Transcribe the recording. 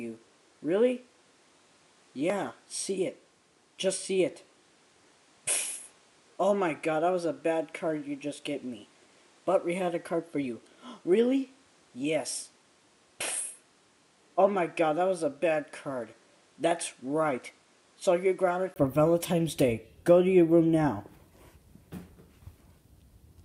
you. Really? Yeah, see it. Just see it. Pfft. Oh my god, that was a bad card you just get me. But we had a card for you. really? Yes. Pfft. Oh my god, that was a bad card. That's right. So you're grounded for Valentine's Day. Go to your room now.